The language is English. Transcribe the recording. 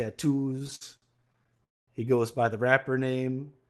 Tattoos, he goes by the rapper name